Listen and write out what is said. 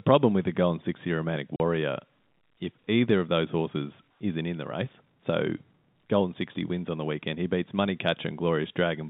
problem with the Golden Sixty Romantic Warrior if either of those horses isn't in the race, so Golden 60 wins on the weekend, he beats Money Catcher and Glorious Dragon